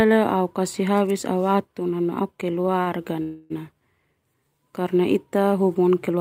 au kasih habis au waktu no au keluarga karna ita hubungan